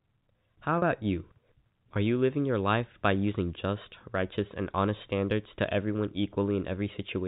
How about you? Are you living your life by using just, righteous, and honest standards to everyone equally in every situation?